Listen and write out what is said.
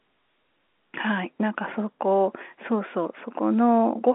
はい。なんかそこ、そうそう、そこのご